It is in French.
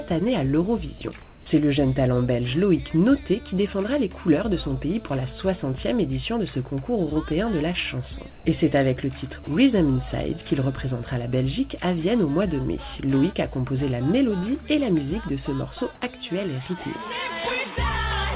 année à l'Eurovision. C'est le jeune talent belge Loïc Noté qui défendra les couleurs de son pays pour la 60e édition de ce concours européen de la chanson. Et c'est avec le titre Rhythm Inside qu'il représentera la Belgique à Vienne au mois de mai. Loïc a composé la mélodie et la musique de ce morceau actuel et rythmique.